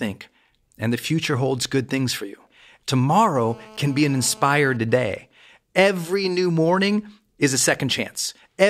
think, and the future holds good things for you. Tomorrow can be an inspired day. Every new morning is a second chance.